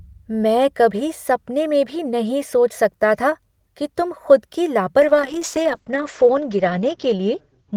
मैं कभी सपने में भी नहीं सोच सकता था कि तुम खुद की लापरवाही से अपना फोन गिराने के लिए